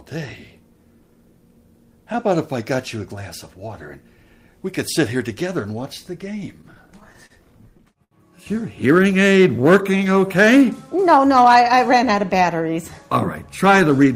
day. How about if I got you a glass of water and we could sit here together and watch the game? your hearing aid working okay? No, no, I, I ran out of batteries. All right, try to read